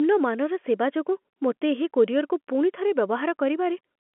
ନିମ୍ନ ମାନର ସେବା ଯୋଗୁଁ ମୋତେ ଏହି କୋରିଅର୍‌କୁ ପୁଣିଥରେ ବ୍ୟବହାର କରିବାରେ